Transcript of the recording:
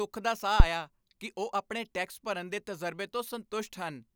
ਸੁੱਖ ਦਾ ਸਾਹ ਆਇਆ ਕਿ ਉਹ ਆਪਣੇ ਟੈਕਸ ਭਰਨ ਦੇ ਤਜਰਬੇ ਤੋਂ ਸੰਤੁਸ਼ਟ ਹਨ।